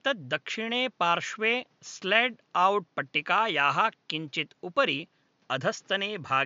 एतत् दक्षिणे पार्श्वे, स्लैड् औट् पट्टिकायाः किञ्चित् उपरि, अधस्तने